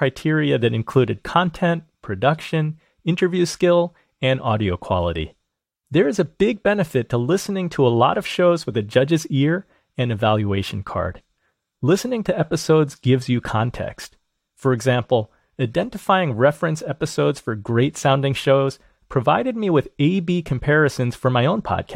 criteria that included content, production, interview skill, and audio quality. There is a big benefit to listening to a lot of shows with a judge's ear and evaluation card. Listening to episodes gives you context. For example, identifying reference episodes for great sounding shows provided me with A B comparisons for my own podcast.